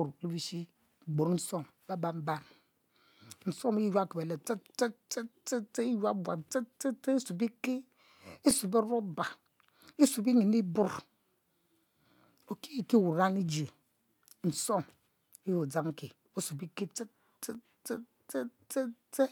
le bishi ogbor nsuom be bambam nsuom yi e;yuab ki beleb ste ste ste ste e;yuab buan ste ste ste ste e;sue bi ke e sue be zober e;she binyin iborr oki ke wurang liji nsuom ye odazang ki osue bike ste ste ste ste